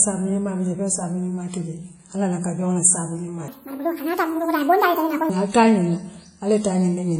sabuňimmaa bijee fo ila sabuňimmaa tijee allah laka joo le saabuňimmaa ti bare mundoo anaata a amundoo koto aye doo leta yitandi a koo ňiye alyee taa ňin ne al yee taa ňiŋdii ňiŋ